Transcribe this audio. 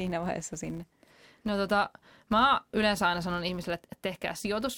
siinä vaiheessa sinne. No tota, mä yleensä aina sanon ihmisille, että tehkää